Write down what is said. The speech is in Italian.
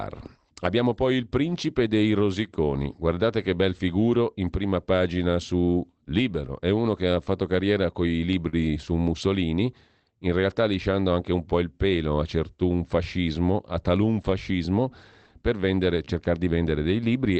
Abbiamo poi il principe dei rosiconi, guardate che bel figuro in prima pagina su Libero, è uno che ha fatto carriera con i libri su Mussolini, in realtà lisciando anche un po' il pelo a certun fascismo, a talun fascismo, per vendere, cercare di vendere dei libri,